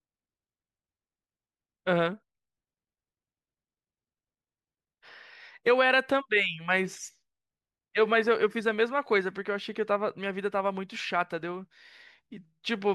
Aham. Eu era também, mas eu, mas eu, eu fiz a mesma coisa, porque eu achei que eu tava, minha vida tava muito chata, deu? E, tipo,